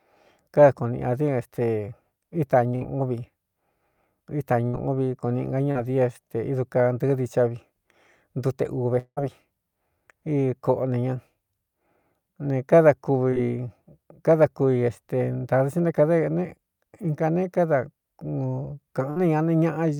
kāꞌan ñá ne káda kuꞌun niꞌi ña di ste íta ñūꞌú vi ítañūꞌu vi kuniꞌnga ñadi éste idu ka ntɨ̄ɨ́ dií chá vi ntute ūve vi í koꞌo ne ñá ne káda kuvi káda ku i este ntadɨ sa né kāda ꞌne in ka ne káda kāꞌan ne ña ne ñaꞌa